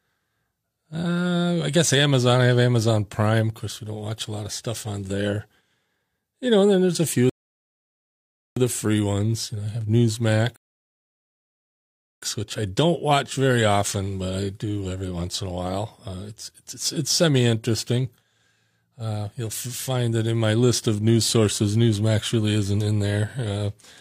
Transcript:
uh, I guess Amazon. I have Amazon Prime. Of course, we don't watch a lot of stuff on there. You know, and then there's a few of the free ones. You know, I have Newsmax, which I don't watch very often, but I do every once in a while. Uh, it's it's it's semi interesting. Uh, you'll f- find that in my list of news sources, Newsmax really isn't in there. Uh,